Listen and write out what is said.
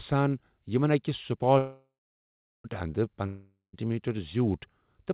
آسان یمن اكہ سپاٹ اند پنژاہ سینٹیمیٹر زِیوٗٹھ تہٕ